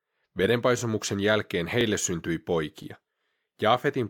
Vedenpaisumuksen jälkeen heille syntyi poikia. Jaafetin